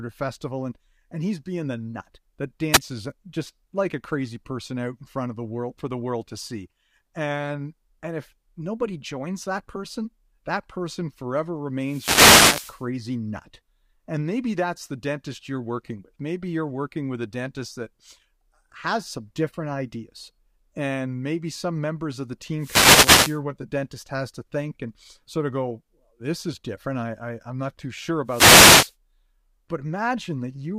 or festival and and he's being the nut that dances just like a crazy person out in front of the world for the world to see. And and if nobody joins that person, that person forever remains just that crazy nut. And maybe that's the dentist you're working with. Maybe you're working with a dentist that has some different ideas. And maybe some members of the team kind of hear what the dentist has to think and sort of go, this is different. I, I, am not too sure about this. But imagine that you